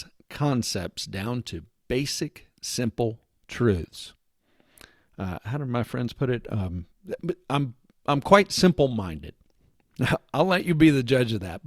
concepts down to basic, simple truths. Uh, how do my friends put it? Um, I'm I'm quite simple-minded. I'll let you be the judge of that,